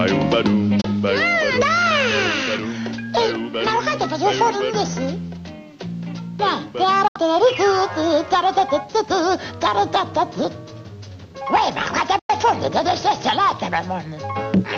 ba do. Wait, ma quante persone, dove sei salata, mamma?